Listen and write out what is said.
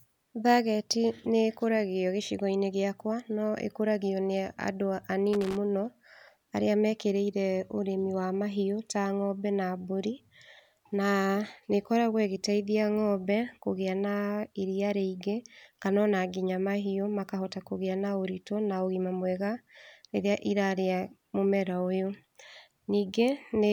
Thageti nĩ ĩkoragio gĩcigo-inĩ gĩakwa no ĩkoragio nĩ andũ anini mũno arĩa mekĩrĩire ũrĩmi wa mahiu ta ng'ombe na mbũri na nĩ ĩkoragwo ĩgĩteithia ng'ombe kũgĩa na iria rĩingĩ kana ona nginya mahiu makahota kũgĩa na ũritũ na ũgima mwega rĩrĩa irarĩa mũmera ũyũ. Ningĩ nĩ